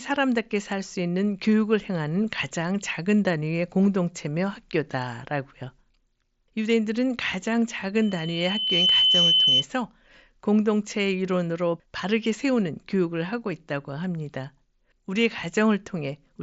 사람답게 살 수 있는 교육을 행하는 가장 작은 단위의 공동체며 학교다라고요. 유대인들은 가장 작은 단위의 학교인 가정을 통해서 공동체의 이론으로 바르게 세우는 교육을 하고 있다고 합니다. 우리의 가정을 통해